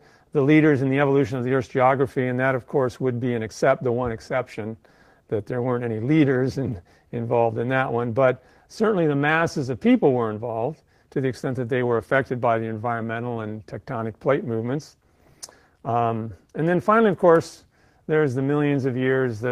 the leaders in the evolution of the Earth's geography? And that, of course, would be an except, the one exception, that there weren't any leaders in, involved in that one. But certainly the masses of people were involved to the extent that they were affected by the environmental and tectonic plate movements. Um, and then finally, of course, there's the millions of years